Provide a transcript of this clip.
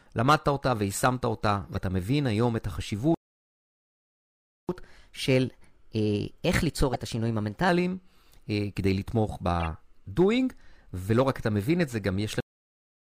למדת אותה ויישמת אותה, ואתה מבין היום את החשיבות של אה, איך ליצור את השינויים המנטליים אה, כדי לתמוך ב-doing, ולא רק אתה מבין את זה, גם יש